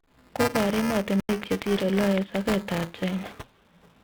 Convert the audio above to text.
Kobor emotunuek chesire lo eng soket ab China